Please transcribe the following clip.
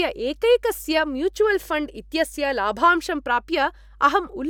एकैकस्य mutual fund इत्यस्य लाभांशं प्राप्य अहम्